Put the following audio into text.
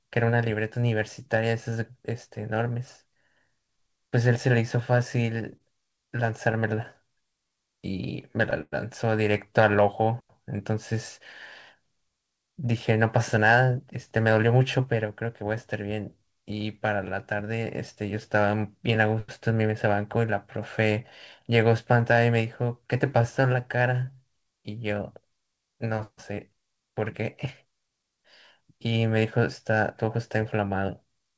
que era una libreta universitaria, esas de- este, enormes, pues él se le hizo fácil lanzármela y me la lanzó directo al ojo. Entonces Dije, no pasa nada, este me dolió mucho, pero creo que voy a estar bien. Y para la tarde, este, yo estaba bien a gusto en mi mesa banco y la profe llegó espantada y me dijo, ¿qué te pasó en la cara? Y yo, no sé por qué. Y me dijo, está, tu ojo está inflamado.